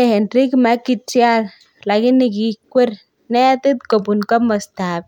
Henrik Mkhitaryan lakini kikwer netit kobun komasta ab